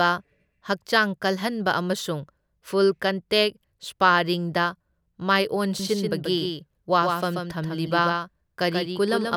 ꯍꯛꯆꯥꯡ ꯀꯜꯍꯟꯕ ꯑꯃꯁꯨꯡ ꯐꯨꯜ ꯀꯟꯇꯦꯛ ꯁ꯭ꯄꯥꯔꯤꯡꯗ ꯃꯥꯢꯑꯣꯟꯁꯤꯟꯕꯒꯤ ꯋꯥꯐꯝ ꯊꯝꯂꯤꯕ ꯀꯔꯤꯀꯨꯂꯝ